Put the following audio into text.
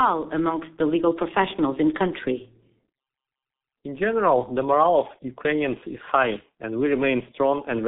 morale amongst the legal professionals in country? In general, the morale of Ukrainians is high, and we remain strong and